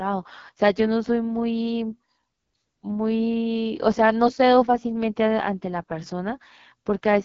trabajo. O sea, yo no soy muy, muy, o sea, no cedo fácilmente a- ante la persona, porque a veces